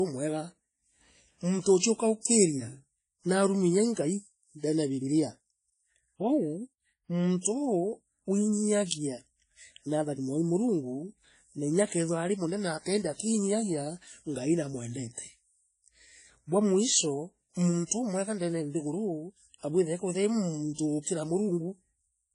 umwega munto uguicio kaukiria. na rumainya ingai ndene ya bibilia. Kouu. muntooo winijakia. nathari mawaii murunguuu. nainya akaithirwa ariu munene atea. india kiinijakiangai na mwendete. Bwa mwico munto umwega ndene ya nthiguru abuirite kuithirwaari mukiri murungu,